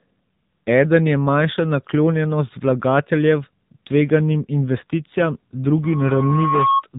Eden je manjša naklonjenost vlagateljev tveganim investicijam, drugi ranljivost